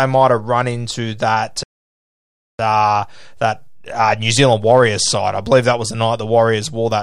might have run into that uh, that uh, New Zealand Warriors side. I believe that was the night the Warriors wore that